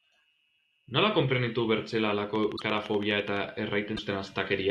Nola konprenitu bertzela halako euskarafobia eta erraiten dituzten astakeriak?